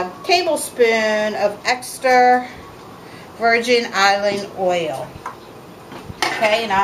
tablespoon of extra virgin island oil. Okay, and